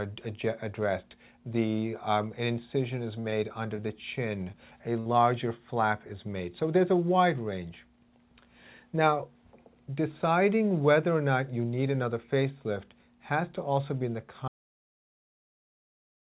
addressed the, um, an incision is made under the chin, a larger flap is made. So there's a wide range. Now, deciding whether or not you need another facelift has to also be in the context